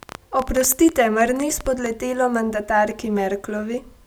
Oprostite, mar ni spodletelo mandatarki Merklovi?